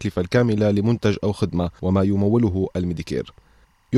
الكاملة لمنتج أو خدمة وما يموله الميديكير